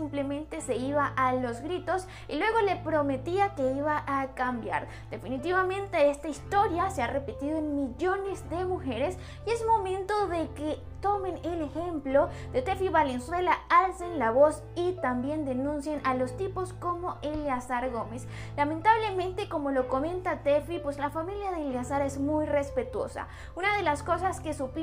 simplemente se iba a los gritos y luego le prometía que iba a cambiar. Definitivamente esta historia se ha repetido en millones de mujeres y es momento de 行き tomen el ejemplo de Tefi Valenzuela, alcen la voz y también denuncien a los tipos como Eleazar Gómez. Lamentablemente, como lo comenta Tefi, pues la familia de Eleazar es muy respetuosa. Una de las cosas que